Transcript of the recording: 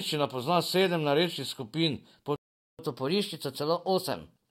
pozna sedem narečnih skupin, po Toporišiču celo osem.